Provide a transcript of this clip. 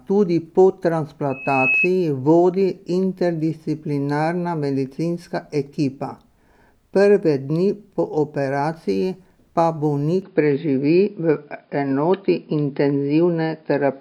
tudi po transplantaciji vodi interdisciplinarna medicinska ekipa, prve dni po operaciji pa bolnik preživi v enoti intenzivne